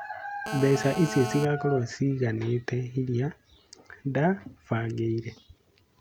mbeca icio cigakorwo ciiganĩte irĩa ndabangĩire.